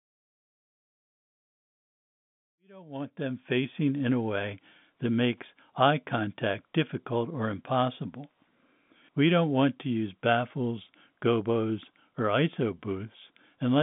does increase their comfort. We don't want them facing in a way that makes eye contact difficult or impossible. We don't want to use baffles, gobos, or ISO booths unless